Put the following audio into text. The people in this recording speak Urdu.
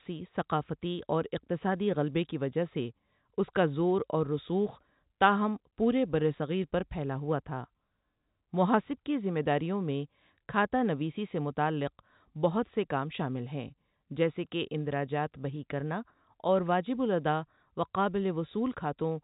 ثقافتی، اور اقتصادی غلبے کی وجہ سے اسکا زور اور رسوخ' تاہم' پورے برِّ صغیر پر پھیلا ہوا تھا محاسب کی ذمہ داریوں میں کھاتا نویسی سے متعلق بہت سے کام شامل ہیں، جیسے کہ اندراجات بہی کرنا اور واجب الاداء و قابل وصول کھاتوں